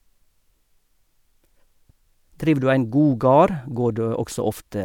Driv du ein god gard, går det også ofte